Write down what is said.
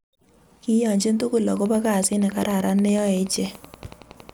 Kiiyonjin tugul akobo kasit nekararan neoei ichek